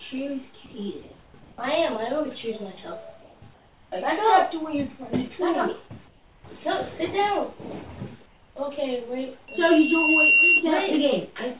choose Kate. I am. I always choose myself. Except when you're trying to trick me. No, sit down. Okay, wait. So you do wait. Let me set wait. up the game. I,